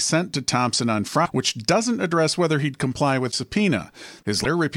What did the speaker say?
sent to Thompson on Friday, which doesn't address whether he'd comply with subpoena. His letter